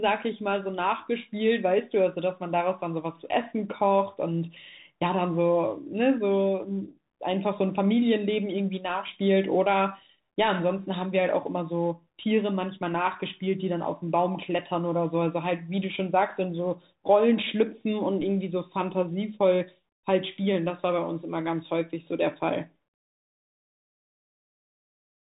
sag ich mal, so nachgespielt, weißt du, also dass man daraus dann sowas zu essen kocht und ja, dann so, ne, so einfach so ein Familienleben irgendwie nachspielt oder ja, ansonsten haben wir halt auch immer so Tiere manchmal nachgespielt, die dann auf den Baum klettern oder so. Also halt, wie du schon sagst, in so Rollen schlüpfen und irgendwie so fantasievoll halt spielen. Das war bei uns immer ganz häufig so der Fall.